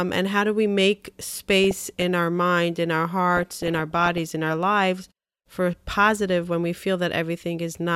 and how do we make space in our mind, in our hearts, in our bodies, in our lives for positive when we feel that everything is